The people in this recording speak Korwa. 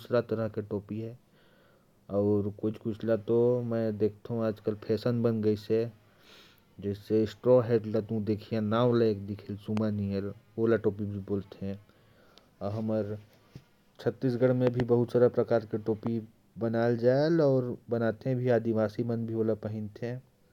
और भी आजकल फैशन में टोपी का चलन बढ़ गया है। सुमा जैसी टोपी भी दिखती है, और हमारे छत्तीसगढ़ में भी बहुत प्रकार की टोपी बनती हैं। आदिवासी लोग भी ये टोपी पहनते हैं।